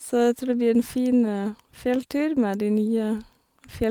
Så jeg tror det blir en fin fjelltur med de nye